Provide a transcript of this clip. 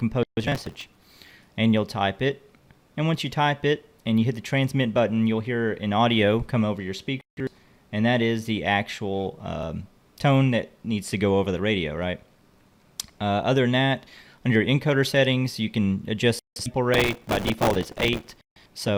compose a message. And you'll type it, and once you type it and you hit the transmit button, you'll hear an audio come over your speaker, and that is the actual um, tone that needs to go over the radio, right? Uh, other than that, under encoder settings, you can adjust sample rate. By default, it's 8. So